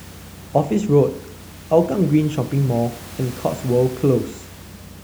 Office Road Hougang Green Shopping Mall and Cotswold Close